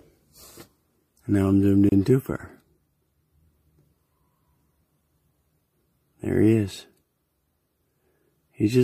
Now I'm zoomed in too far. There he is. He's just